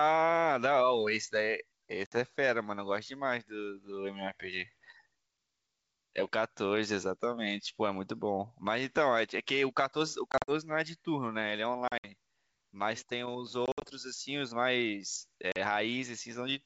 Ah, não, esse daí, esse é fera, mano. Eu gosto demais do, do MMORPG. É o 14, exatamente. Pô, é muito bom. Mas então, é é que o 14, o 14 não é de turno, né? Ele é online. Mas tem os outros, assim, os mais é, raízes, assim, são de